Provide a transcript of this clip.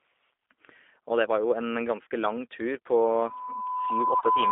Og det var jo en ganske lang tur på t syv åtte timer.